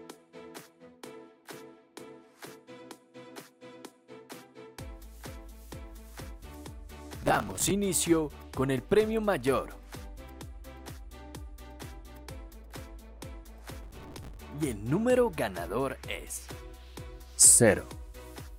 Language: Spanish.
Damos inicio con el premio mayor. Y el número ganador es 0.